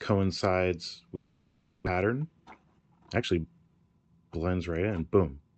coincides with pattern. Actually blends right in, boom,